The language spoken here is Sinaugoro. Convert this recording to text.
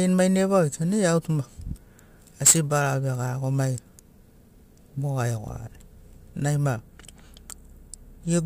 mainai vau etoni eee autu asi bara vegarago mai moga egorani nai ma gegu